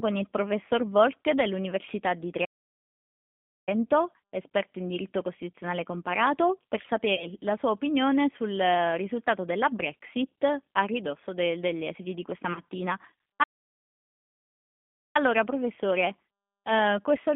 con il professor Volk dell'Università di Trento, esperto in diritto costituzionale comparato, per sapere la sua opinione sul eh, risultato della Brexit a ridosso de- degli esiti di questa mattina. Allora, professore, eh, questo